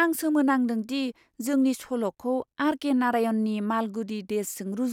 आं सोमोनांदों दि जोंनि सल'खौ आर.के. नारायणनि मालगुडी डेजजों